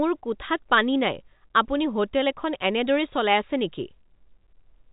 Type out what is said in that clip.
মোৰ কোঠাত পানী নাই! আপুনি হোটেল এখন এনেদৰেই চলাই আছে নেকি?